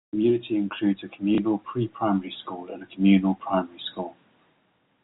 community includes a communal pre-primary school and a communal primary school.